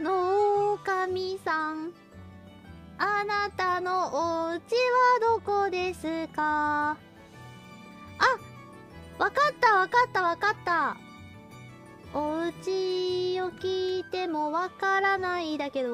の狼さん。あなたのお家はどこですかあわかったわかったわかったお家を聞いてもわからないだけど